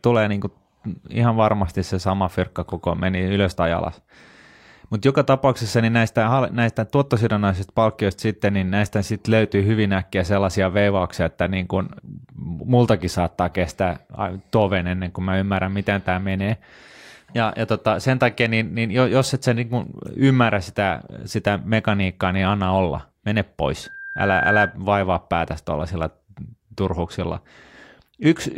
tulee niin kuin ihan varmasti se sama firkka koko meni ylös tai alas. Mutta joka tapauksessa niin näistä, näistä tuottosidonnaisista palkkioista sitten, niin näistä sitten löytyy hyvin äkkiä sellaisia veivauksia, että niin kun multakin saattaa kestää toven ennen kuin mä ymmärrän, miten tämä menee. Ja, ja tota, sen takia, niin, niin jos et sä niin kun ymmärrä sitä, sitä mekaniikkaa, niin anna olla, mene pois. Älä, älä vaivaa päätä tuollaisilla turhuksilla. Yksi,